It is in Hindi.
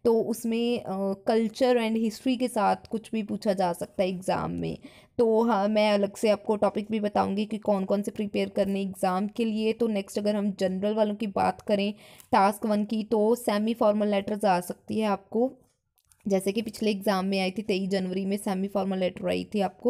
तो उसमें कल्चर एंड हिस्ट्री के साथ कुछ भी पूछा जा सकता है एग्ज़ाम में तो हाँ मैं अलग से आपको टॉपिक भी बताऊंगी कि कौन कौन से प्रिपेयर करने एग्ज़ाम के लिए तो नेक्स्ट अगर हम जनरल वालों की बात करें टास्क वन की तो सेमी फॉर्मल लेटर्स आ सकती है आपको जैसे कि पिछले एग्ज़ाम में आई थी तेईस जनवरी में सेमी फॉर्मल लेटर आई थी आपको